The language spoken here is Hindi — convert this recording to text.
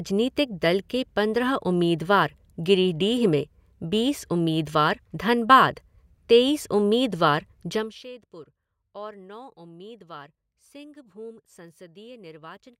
राजनीतिक दल के पंद्रह उम्मीदवार गिरिडीह में, बीस उम्मीदवार धनबाद, तेईस उम्मीदवार जमशेदपुर और नौ उम्मीदवार सिंघभूम संसदीय निर्वाचन